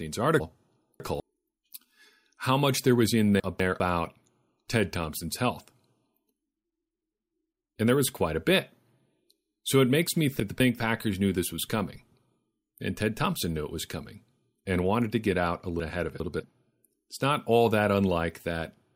article how much there was in there about Ted Thompson's health. And there was quite a bit. So it makes me think that the Packers knew this was coming, and Ted Thompson knew it was coming, and wanted to get out a little bit ahead of it. It's not all that unlike that